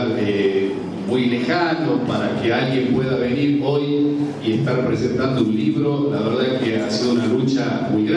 eh, muy lejano para que alguien pueda venir hoy y estar presentando un libro. La verdad que ha sido una lucha muy